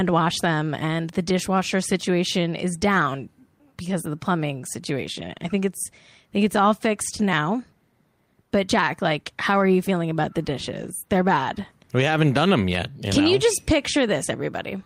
wash them, and the dishwasher situation is down because of the plumbing situation. I think it's I think it's all fixed now. But Jack, like, how are you feeling about the dishes? They're bad. We haven't done them yet. You Can know? you just picture this, everybody?